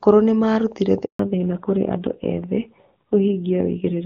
Akũrũ nĩ marutire mathĩna kũrĩ andũ ethĩ kũhingia wĩigĩrĩrĩki